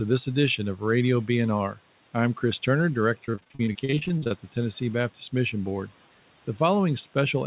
this edition of Radio BNR. I'm Chris Turner, Director of Communications at the Tennessee Baptist Mission Board. The following special